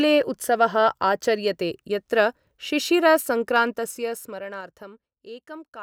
युले उत्सवः आचर्यते यत्र शिशिर संक्रान्तस्य स्मरणार्थं एकं